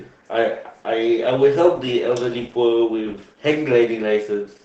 I I I would help the elderly poor with hand gliding licences